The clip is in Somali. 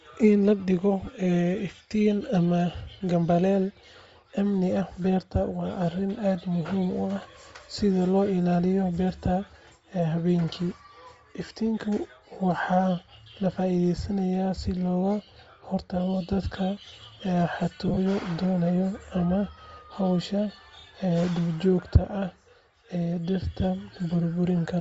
In la dhigo iftiin ama gambaleel amni ah beerta waa arrin aad muhiim u ah si loo ilaaliyo beerta habeenkii. Iftiinka waxaa laga faa’iidaystaa si looga hortago dadka xatooyo doonaya ama xoolaha duurjoogta ah ee dhirta burburin kara.